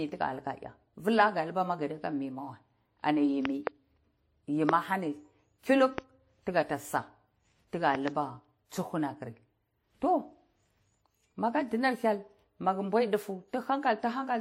filakama kadeka mimawa ami yimwa yimi hani maka dinar hyel maku bvi dufu du hanka du